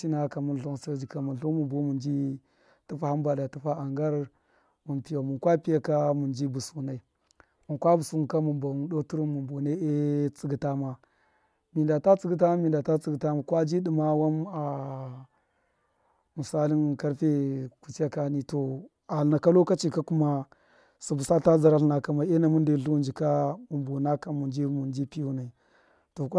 nakaka mun tlawan su ji kai mun buwun mun ji tifa hamba da tifa a ngar mun piyau mun kwa piya ka mun busnai mun kwa busuwun ka mun bawun doo tiruwun e tsugṫ tuma mindata tsṫgṫ tama mindata tsṫgṫ tama kwaji dṫma a misalign karfe kuchiya kani to a naka lokachi ka kuma sṫbṫ sata zdara tiṫna kamai ena mun de tluwun jika mun buna kam mun ji piunai to kwa